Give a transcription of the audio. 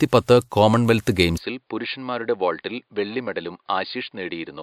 പത്ത് കോമൺവെൽത്ത് ഗെയിംസിൽ പുരുഷന്മാരുടെ വോൾട്ടിൽ വെള്ളി മെഡലും ആശിഷ് നേടിയിരുന്നു.